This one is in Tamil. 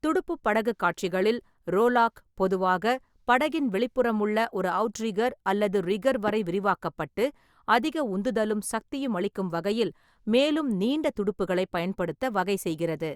துடுப்புப் படகுக் காட்சிகளில், ரோலாக் பொதுவாக படகின் வெளிப்புறமுள்ள ஒரு அவுட்ரிக்கர் அல்லது ரிக்கர் வரை விரிவாக்கப்பட்டு அதிக உந்துதலும் சக்தியும் அளிக்கும் வகையில் மேலும் நீண்ட துடுப்புகளைப் பயன்படுத்த வகைசெய்கிறது.